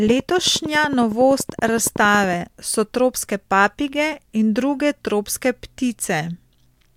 Letošnja novost razstave so tropske papige in druge tropske ptice.